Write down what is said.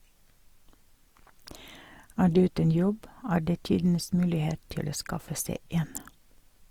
Er du uten jobb, er det tidenes mulighet til å skaffe seg en.